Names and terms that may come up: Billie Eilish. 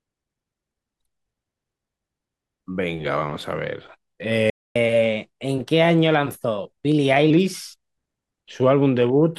Venga, vamos a ver. Eh, ¿en qué año lanzó Billie Eilish su álbum debut